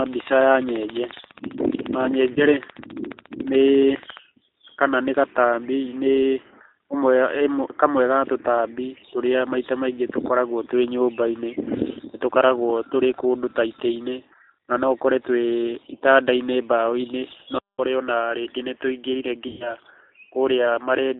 mbica ya nyenje, na nyenje rĩ nĩ gatambi kana nĩ kamwe ga tũtambi tũrĩa maita maingĩ tũkoragũo twĩ nyũmba-inĩ. Nĩ tũkoragũo tũrĩ kũndũ ta itĩ-inĩ na no ũkore twĩ itanda-inĩ mbaũ-inĩ, no ũkore rĩngĩ nĩ tũingĩrire nginya kũrĩa ma